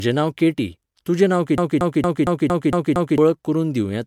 म्हजें नांव केटी, तुजें नांव कितें? वळख करुन दिवं येता.